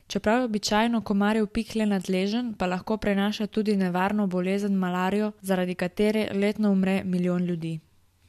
Čeprav je običajno komarjev pik le nadležen, pa lahko prenaša tudi nevarno bolezen malarijo, zaradi katere letno umre milijon ljudi.